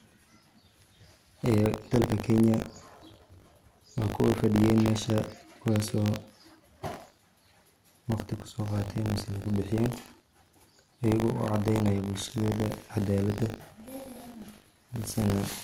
ee dalka kenya waa kuwa fadhiyen mesha, kuwaaso waqti kuso qaaten misee kubixiyeen ayago ucadeynayo bulshada cadalad misena